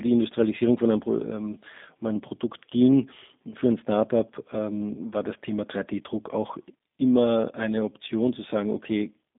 die Industrialisierung von einem, Pro, ähm, um ein Produkt ging, für ein Startup, ähm, war das Thema 3D-Druck auch immer eine Option zu sagen, okay,